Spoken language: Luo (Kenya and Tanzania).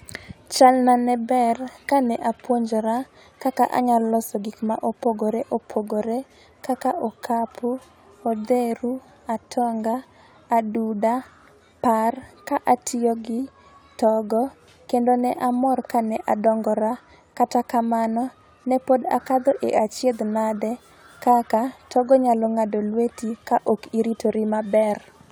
Chalna ne ber kane apuonjora kaka anya loso gik mopogore opogore kaka okapu, odheru, atonga , aduda , par ka atiyo gi togo kendo ne amor kane adongora . Kata kamano ne pod akadho e achiedh nade kaka togo nyalo ng'ado lweti ka ok iritori maber.